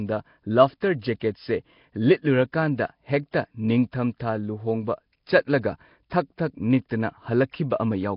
laughter ꯖꯦꯛꯀꯦꯠꯁꯦ ꯂꯤꯠꯂꯨꯔꯀꯥꯟꯗ ꯍꯦꯛꯇ ꯅꯤꯡꯊꯝꯊꯥ ꯂꯨꯍꯣꯡꯕ ꯆꯠꯂꯒ ꯊꯛ ꯊꯛ ꯅꯤꯛꯇꯅ ꯍꯜꯂꯛꯈꯤꯕ ꯑꯃ